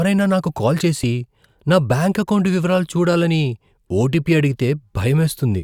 ఎవరైనా నాకు కాల్ చేసి, నా బ్యాంక్ ఎకౌంటు వివరాలు సరిచూడాలని ఓటిపీ అడిగితే భయమేస్తుంది.